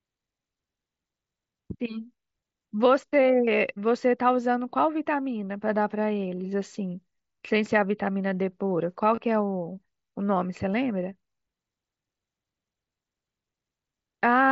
Sim. Você, você tá usando qual vitamina para dar para eles, assim, sem ser a vitamina D pura? Qual que é o, o nome, você lembra? Ah,